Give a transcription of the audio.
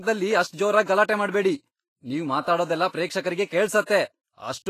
ಹಿಂಭಾಗ್ದಲ್ಲಿ ಅಷ್ಟ್ ಜೋರಾಗ್ ಗಲಾಟೆ ಮಾಡ್ಬೇಡಿ. ನೀವ್ ಮಾತಾಡೋದೆಲ್ಲ ಪ್ರೇಕ್ಷಕರಿಗೆ ಕೇಳ್ಸತ್ತೆ. ಅಷ್ಟೂ